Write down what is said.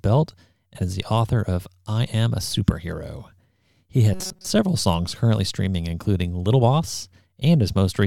belt and is the author of I Am a Superhero. He has several songs currently streaming, including Little Boss and his most